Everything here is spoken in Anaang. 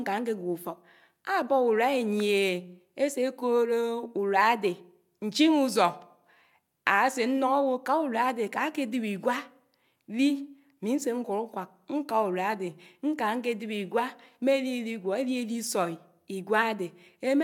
ñká nkégwó ùfók. Abá ùruà ényíéhè ésé kòdóóó ùrùa àdé ñcɦímúzó. ásé nnóñ àwò ká ùrùá ádé káké déb ìgwá, émálìlígwó élíélɨ sóí ìgwá àɗé, émà